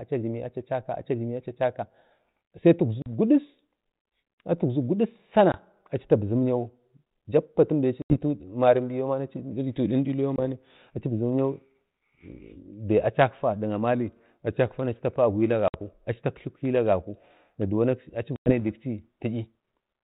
chaka acha jlimi sai atu ukzu gudussana achi tabzi imyawu jappa achi data marimba achi din-dilayau achabzau jappa be achafta dik amali achi tap, agwili agaku achi tatkli uktlili agaku achi vanayi deksi ti'yi